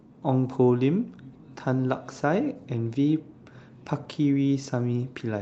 Ong Poh Lim Tan Lark Sye and V Pakirisamy Pillai